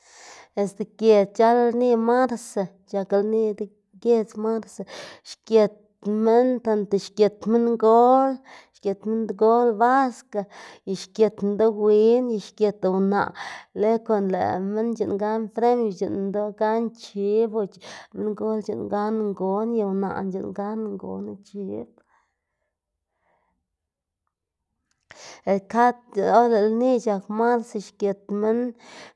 este giedz c̲h̲al lni marse c̲h̲ak lni di ga giedz marse xgit minn tante xgit mingol, xgit minngol basque y xgit minndoꞌ win y xgit unaꞌ lëꞌ konda lëꞌ minn c̲h̲uꞌnn gan premio c̲h̲uꞌnn minndoꞌ gan chib o minngol c̲h̲uꞌnn gan ngon y unaꞌna c̲h̲uꞌnn gan ngon y chib es kad or lëꞌ lni c̲h̲ak marzo xgit minn